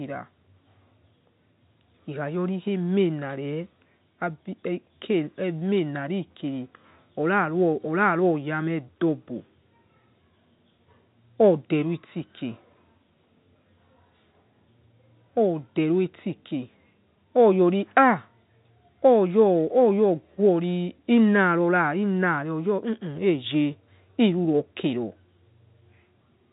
ikheyori khemena re abi ek eme narikere ora oraruo yame doble odero itsike odero itsike oyoriha oyo oyoghori ina inareo oyo huhu ejeh irurokero